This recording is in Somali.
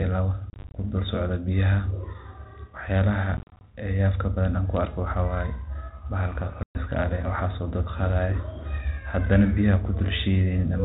iilaba kudulsocdo biyaha. Wax yaalaha yabka badan an ku arko waxa waay, bahalka culeyska leh waxaas oo dad qaadaya, haddana biyaha kudulshiideynin ama